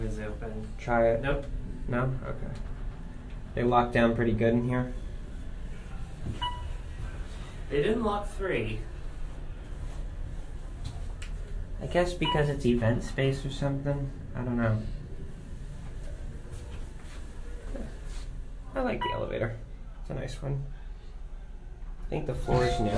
is open. Try it. Nope. No? Okay. They locked down pretty good in here. They didn't lock three. I guess because it's event space or something. I don't know. I like the elevator. It's a nice one. I think the floor is new.